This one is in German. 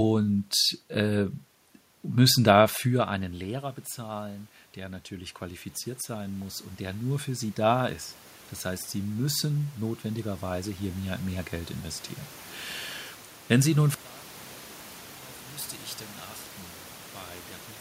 und äh, müssen dafür einen Lehrer bezahlen, der natürlich qualifiziert sein muss und der nur für sie da ist. Das heißt, sie müssen notwendigerweise hier mehr, mehr Geld investieren. Wenn Sie nun fragen würden, worauf müsste ich denn achten bei der Buchung